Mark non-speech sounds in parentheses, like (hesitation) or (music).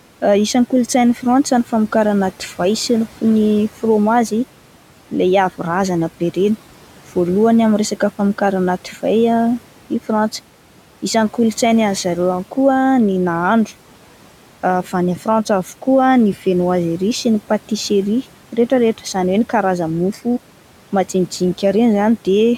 (hesitation) isan'ny kolotsain'i Frantsa ny famokarana divay sy ny fromazy ilay avo razana be ireny, voalohany amin'ny resaka famokarana divay ah i Frantsa, isan'ny kolotsaina an'ny zareo any koa ah ny nahandro, avy any Frantsa avokoa ny vennoiserie sy ny patisserie retraretra izany hoe ny karaza-mofo majinijinika ireny izany de